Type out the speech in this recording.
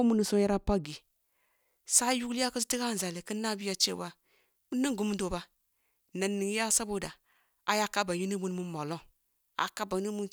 munisum ya pag ghe sah yugliya kisu tigha nzali kisi na biya chewa nning ghe mudo ba na ning ya saboda ayaka ba yum bi wun ni molong aka ba yum mun